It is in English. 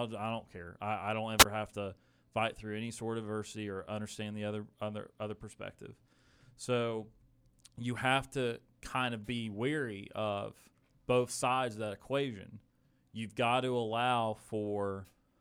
I don't care. I, I don't ever have to fight through any sort of adversity or understand the other other other perspective. So you have to kind of be wary of both sides of that equation. You've got to allow for